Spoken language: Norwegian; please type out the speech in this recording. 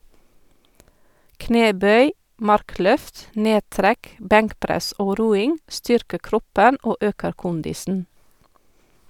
Knebøy, markløft, nedtrekk, benkpress og roing styrker kroppen og øker kondisen.